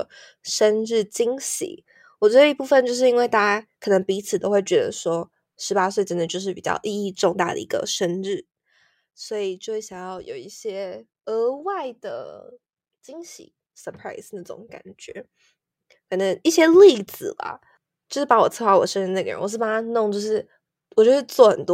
生日惊喜。我觉得一部分就是因为大家可能彼此都会觉得说，十八岁真的就是比较意义重大的一个生日，所以就会想要有一些额外的惊喜、surprise 那种感觉。反正一些例子吧，就是把我策划我生日那个人，我是帮他弄，就是我就是做很